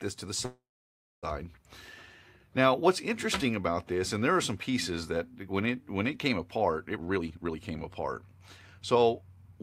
this to the side. Now, what's interesting about this, and there are some pieces that when it when it came apart, it really, really came apart. So